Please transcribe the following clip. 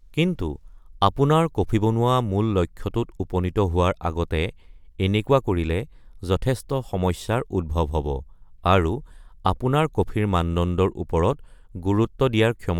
কিন্তু, অপোনাৰ কফি বনোৱা মূল লক্ষ্যটোত উপনীত হোৱাৰ অগতে এনেকুৱা কৰিলে যথেষ্ট সমস্যাৰ উদ্ভৱ হ'ব, আৰু অপোনাৰ কফিৰ মানদণ্ডৰ ওপৰত গুৰুত্ব দিয়াৰ